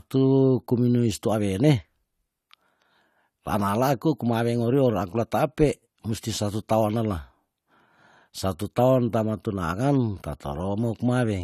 waktu kuminuis tua wene laanalaku kumaweng wori ora kula ta ape musti satu taon nela satu taon ta matunangan ta toro muuk kumaweng